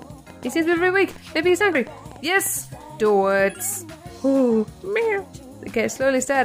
He sees me every week. Maybe he's hungry. Yes, do it. Ooh, meow. The cat slowly started